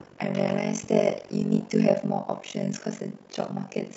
I realise that you need to have more options cause the job market